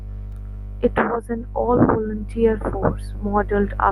It was an all-volunteer force modelled after